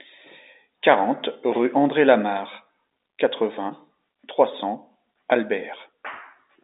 quarante rue André Lamarre, quatre-vingts, trois cents, Albert